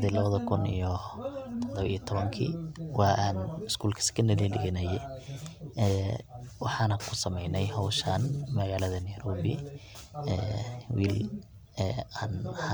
labadii kun iyo todoba iyo tabnki wa an isgulka sekondari dhiganaye ee waxana kusameeyne howshan magalada nairobi, wil an